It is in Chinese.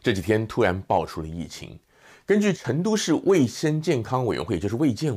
这几天突然爆出了疫情。根据成都市卫生健康委员会，也就是卫健